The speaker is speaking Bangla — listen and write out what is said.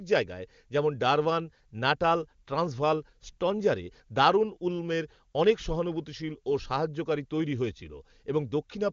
জায়গায় যেমন ডারবান, নাটাল, ট্রান্সভাল, স্টঞ্জারে দারুল উলুমের অনেক সহানুভূতিশীল ও সাহায্যকারী তৈরি হয়েছিল এবং দক্ষিণ